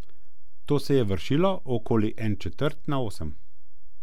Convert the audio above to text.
To se je vršilo okoli en četrt na osem.